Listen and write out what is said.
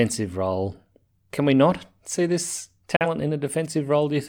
defensive role can we not see this talent in a defensive role, do you